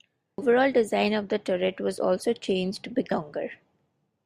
overall design of the turret was also changed, becoming longer.